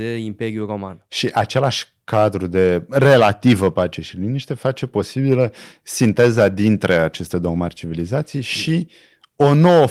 de Imperiul Roman. Și același cadru de relativă pace și liniște face posibilă sinteza dintre aceste două mari civilizații și o nouă